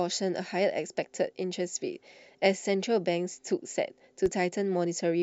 cautioned of higher expected interest rates as central banks took set to tighten monetary